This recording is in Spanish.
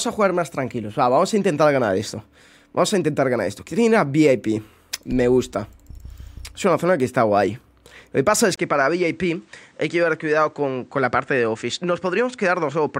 a jugar más tranquilos. vamos a intentar ganar esto. Vamos a intentar ganar esto. ¿Qué tiene una VIP? Me gusta es una zona que está guay. Lo que pasa es que para VIP hay que llevar cuidado con, la parte de Office. Nos podríamos quedarnos solo por